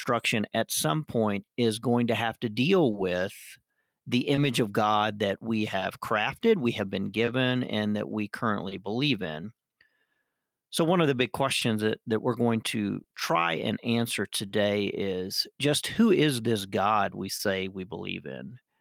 reconstruction at some point is going to have to deal with the image of God that we have crafted, we have been given, and that we currently believe in. So, one of the big questions that, that we're going to try and answer today is just who is this God we say we believe in?